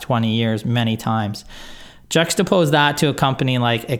20 years many times juxtapose that to a company like